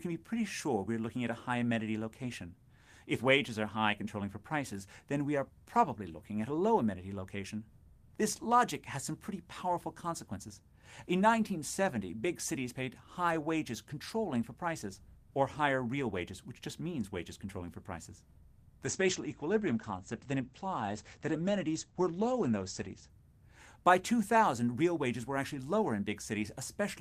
can be pretty sure we're looking at a high amenity location. If wages are high, controlling for prices, then we are probably looking at a low amenity location. This logic has some pretty powerful consequences. In 1970, big cities paid high wages, controlling for prices or higher real wages, which just means wages controlling for prices. The spatial equilibrium concept then implies that amenities were low in those cities. By 2000, real wages were actually lower in big cities, especially